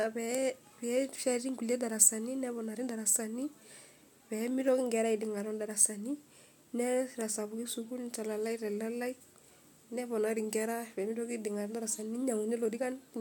pesheti ngulie darasani neponari ndarasani pemitoki nkera aidinga tondarasani nemitasapuki sukul nitalale telalae neponari nkera pemitoki aidinga tedarasa ninyanguni lorikan